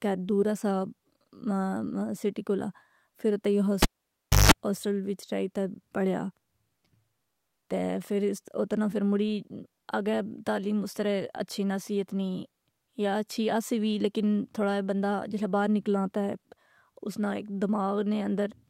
کہ دوراسا سٹی کلہ۔ فر اتے یہ ہوسٹل ہوسٹل وچ رہی تہ پڑھیا۔ تہ فر اتنا فر مڑی آگے تعلیم اس طرح اچھی نہ سی اتنی یا اچھی آس وی لیکن تھوڑا بندہ جسلے باہر نکلنا تہ اسناں ایک دماغ نے اندر